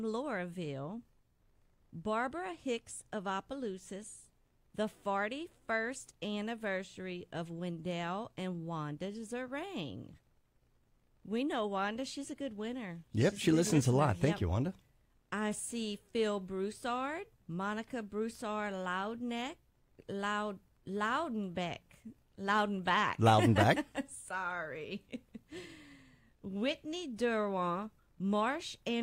Loreauville. Barbara Hicks of Opelousas. The 41st anniversary of Wendell and Wanda Zerang. We know Wanda. She's a good winner. Yep, She's she listens a lot. Thank yep. you, Wanda. I see Phil Broussard, Monica Broussard Loudneck, Loud Loudenbeck, Loudenback. Loudenback. Sorry. Whitney Derwan, Marsh